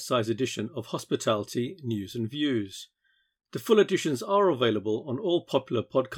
sized edition of Hospitality News and Views. The full editions are available on all popular podcasting